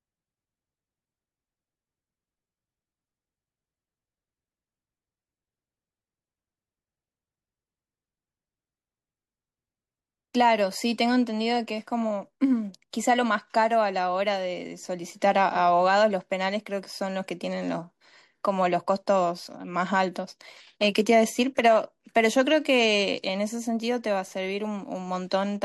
Claro, sí, tengo entendido que es como quizá lo más caro a la hora de de solicitar a, a abogados, los penales creo que son los que tienen los como los costos más altos. Eh, ¿qué te iba a decir? Pero, pero yo creo que en ese sentido te va a servir un, un montón